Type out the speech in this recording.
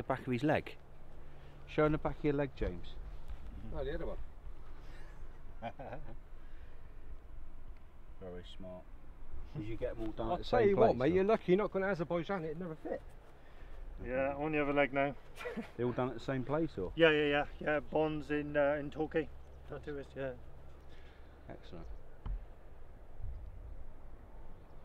back of his leg? Show the back of your leg, James. Mm -hmm. Oh, the other one. Very smart. Did you get them all down I'll at the same place? I'll tell you what, mate, you're lucky you're not going to Azerbaijan, it never fit. Yeah, on the other leg now. they all done at the same place, or? Yeah, yeah, yeah, yeah. Bonds in uh, in Torquay, tattooist. Yeah. Excellent.